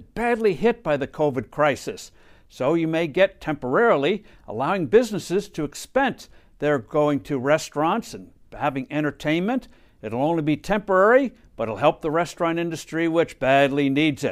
badly hit by the COVID crisis. So you may get temporarily allowing businesses to expense their going to restaurants and having entertainment It'll only be temporary, but it'll help the restaurant industry, which badly needs